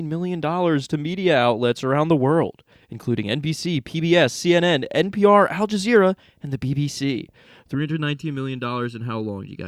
million to media outlets around the world, including NBC, PBS, CNN, NPR, Al Jazeera, and the BBC. $319 million in how long, Do you